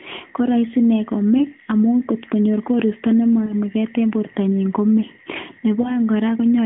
komeeee amun ngomakirip komnyee komeitoss ako nepo aeek arek konyaluu kepaiinkomnyeee arek kora konyaluu